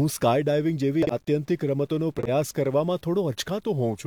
હું સ્કાયડાઈવિંગ જેવી આત્યંતિક રમતોનો પ્રયાસ કરવામાં થોડો અચકાતો હોઉં છું.